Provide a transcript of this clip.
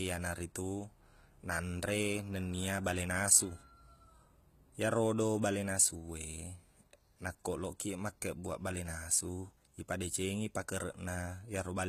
iyana ritu nanre nennia bale nasu iyarodo bale nasu e nakko eloqki makkebbuaq bale nasu ipadecengi pakerekna iyaro